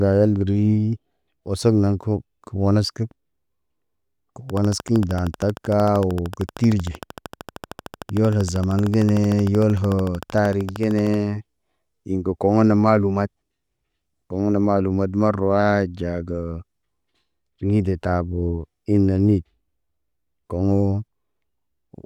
ŋgalan rii wo son na ko kə wanaskə. Kə wanaskiɲ dan taaka wo kə tirɟe. Yolo zaman ginee yolhoot. Tarik genee in ge kowono malumat. Kowono malumat marawaayit ɟaa gə. Ŋgide taaboo ine ɲit. Kowoŋg woo